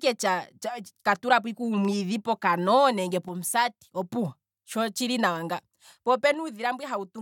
ike katulapo uumwidhi pokano, nenge pomusati opuwo tsho itshili nawa nga, po opena uudhila mbwiya hawu tungu